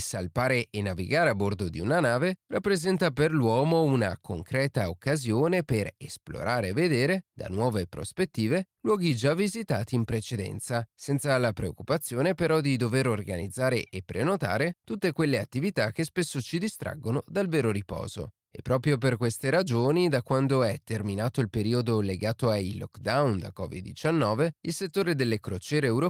salpare e navigare a bordo di una nave rappresenta per l'uomo una concreta occasione per esplorare e vedere, da nuove prospettive, luoghi già visitati in precedenza, senza la preoccupazione però di dover organizzare e prenotare tutte quelle attività che spesso ci distraggono dal vero riposo. E proprio per queste ragioni, da quando è terminato il periodo legato ai lockdown da Covid-19, il settore delle crociere